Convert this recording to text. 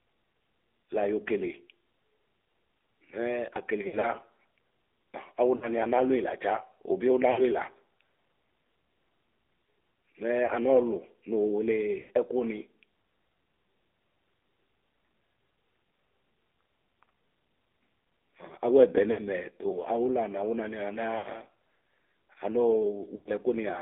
la yokele. Mɛ akeleyi la awunani analui la tsa ubi unalui la. Mɛɛ anɔɔlu nowele ɛkuni. Awuɛbɛ nɛmɛ tu awula nawu nani anaa anoo welɛku nia,